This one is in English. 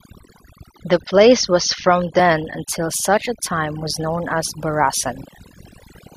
The place was from then until such a time was known as Barasan.